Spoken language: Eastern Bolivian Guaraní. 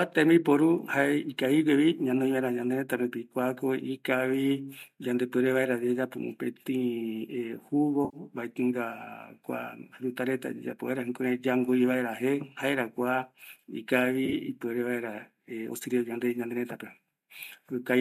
tembiporu jaevi ikavigue ñanoi vaera ñanereta rupi, kuako ikavi yayapo vaera mopetï jugo, maenunga kua frutoretagui, jukurai yambo ɨ vaera, jaera kua ikavi, ikavi